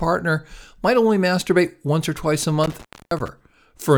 partner might only masturbate once or twice a month, ever. For